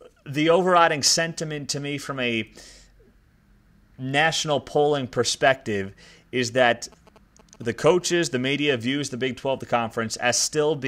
the overriding sentiment to me from a national polling perspective is that the coaches, the media views the Big 12, the conference, as still